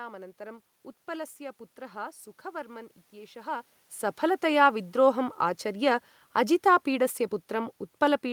अनन्तरम् उत्पलस्य पुत्रः सुखवर्मन् इत्येषः सफलतया विद्रोहम् आचर्य अजितापीडस्य पुत्रम् उत्पलपीडं